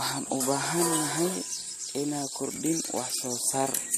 Waxaan u baahanahay inaan kordhino wax soo saarka